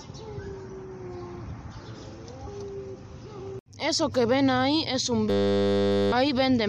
Eso que ven ahí es un Ahí venden